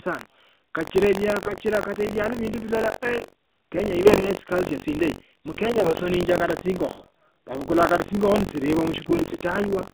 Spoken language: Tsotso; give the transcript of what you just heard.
sana kachiranga kata khande mshialo bindu silala kenya ibele ne chiculture chindayi mkenya basolanga kata ingokho. Bakulanga kata chingokho nechimbwa msikuhu chitaywa